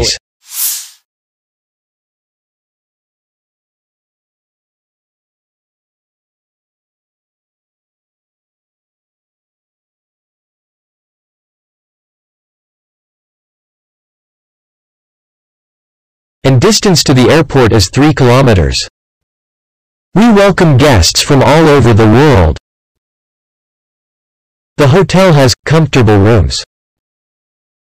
and distance to the airport is 3 kilometers. We welcome guests from all over the world. The hotel has comfortable rooms.